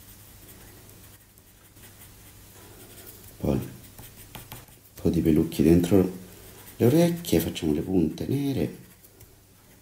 po' di pelucchi dentro le orecchie, facciamo le punte nere,